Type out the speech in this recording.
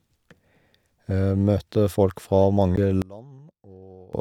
Møter folk fra mange ulike land, og...